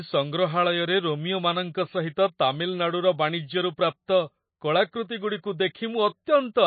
ସଂଗ୍ରହାଳୟରେ ରୋମୀୟମାନଙ୍କ ସହିତ ତାମିଲନାଡ଼ୁର ବାଣିଜ୍ୟରୁ ପ୍ରାପ୍ତ କଳାକୃତି ଗୁଡ଼ିକୁ ଦେଖି ମୁଁ ଅତ୍ୟନ୍ତ